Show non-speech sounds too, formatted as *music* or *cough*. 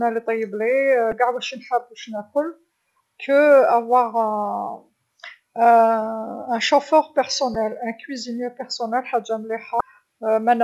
يطيبلي قاع واش نحب واش ناكل على يكون عندي *hesitation* سائق شخصي، طباخ شخصي حاجه مليحه،